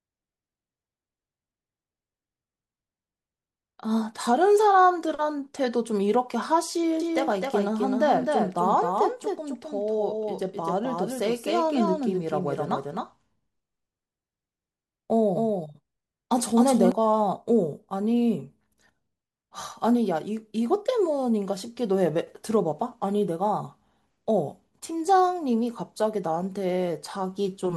아, 다른 사람들한테도 좀 이렇게 하실 때가 있기는 한데, 좀 나한테 조금 더 이제 말을 더 세게 하는 느낌이라고 해야 되나? 어. 아, 전에 내가, 어, 아니, 아니, 야, 이, 이것 때문인가 싶기도 해. 왜- 들어봐봐. 아니, 내가, 어, 팀장님이 갑자기 나한테 자기 좀